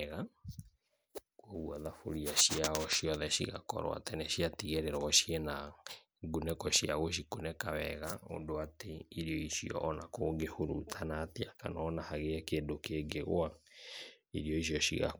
wega, koguo thaburia ciao ciothe cigakorwo atĩ nĩ ciatigĩrĩrwo ciĩna ngunĩko cia gũcikunĩka wega, ũndũ atĩ irio icio ona kũngĩhurutana atĩa kana ona hagĩe kĩndũ kĩngĩgũa, irio icio cigakorwo